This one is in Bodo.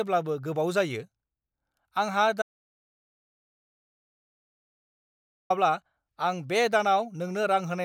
जेब्लाबो गोबाव जायो? आंहा दा नङाब्ला आं बे दानाव नोंनो रां होनाय